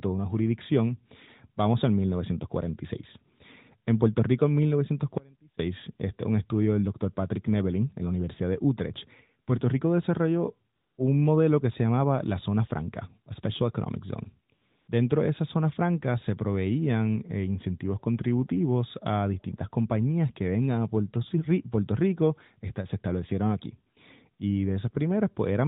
de una jurisdicción, vamos al 1946. En Puerto Rico en 1946, este un estudio del doctor Patrick Neveling en la Universidad de Utrecht, Puerto Rico desarrolló un modelo que se llamaba la zona franca, a Special Economic Zone. Dentro de esa zona franca se proveían eh, incentivos contributivos a distintas compañías que vengan a Puerto, Rico, se establecieron aquí. Y de esas primeras pues, eran,